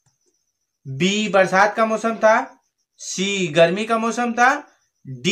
B बरसात का मौसम था सी गर्मी का मौसम था डी